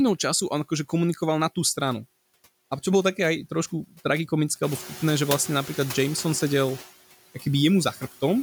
času on akože komunikoval na tú stranu. A čo bolo také aj trošku tragikomické alebo vtipné, že vlastne napríklad Jameson sedel keby jemu za chrbtom,